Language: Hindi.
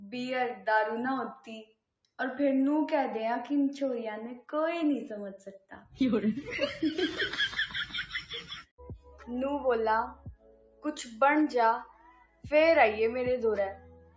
बियर दारू ना होती और फिर नू कह दिया कि इन छोरिया ने कोई नहीं समझ सकता नू बोला कुछ बन जा फिर आइए मेरे दौर है